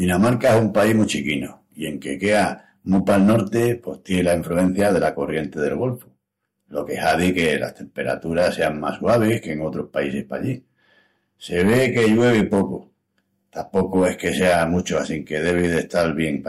Dinamarca es un país mu chiquinu i enque quea mu pal norti pos tien la infrugencia dela corrienti del Golfu, lo que hazi que las temperaturas sean más suavis qu'en otrus paísis pallí. Se ve que lluevi pocu. Ttapocu es que sea muchu assinque devi d'estal bien